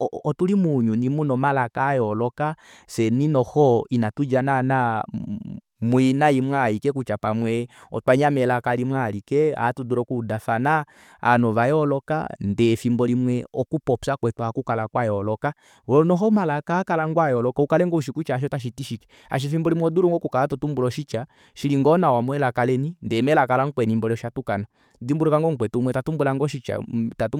otuli mounyuni muna omalaka ayooloka fyeni noxo ina tudja naana muyina yimwe aike kutya pamwe otwanyama elaka limwe alike ohatudulu okuudafana ovanhu ovayooloka ndee efimbo limwe okupopya kwetu ohakukala kwayooloka oo noxo omalaka ohaakala ngoo ayooloka ukale ngoo ushi kutya eshi otashiti shike shaashi efimbo limwe ohodulu ngoo okukala totumbula oshitya shili ngoo nawa melaka leni ndee melaka lamukwetu oshatuka ohaidimbuluka ngoo mukwetu umwe tatumbula oshitya tatumbula